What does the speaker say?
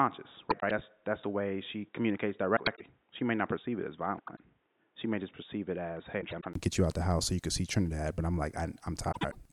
unconscious, right? That's that's the way she communicates directly. She may not perceive it as violent. She may just perceive it as, "Hey, I'm trying to get you out the house so you can see Trinidad," but I'm like, I, am tired."